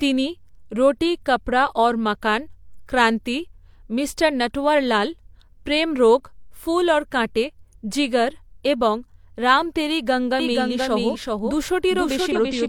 তিনি রোটি কপড়া অউর মকান, ক্রান্তি, মিস্টার নটওয়ারলাল, প্রেম রোগ, ফুল অর কাঁটে, জিগার এবং রাম তেরি গঙ্গা মৈইলি সহ দুশো টিরও বেশি ভারতীয়